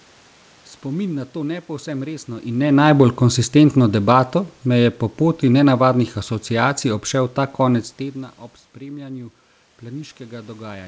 Spomin na to ne povsem resno in ne najbolj konsistentno debato me je po poti nenavadnih asociacij obšel ta konec tedna ob spremljanju planiškega dogajanja.